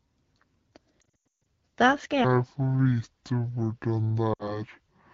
Da skal jeg få vite hvordan det er